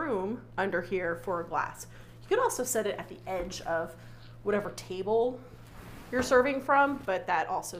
room under here for a glass. You could also set it at the edge of whatever table you're serving from, but that also